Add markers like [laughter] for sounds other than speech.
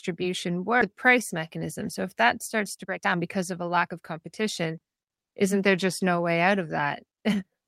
distribution work the price mechanism. So if that starts to break down because of a lack of competition, isn't there just no way out of that? [laughs] I